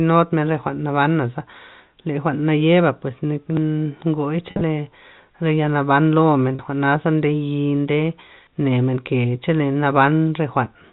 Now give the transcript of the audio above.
nzynudmen re jwa'n naba'na za le jwa'n naye'ba pues nn- ngoy chole re yal naban lomen jwa'naza nde yi' nde ne men ke chele naban re jwa'n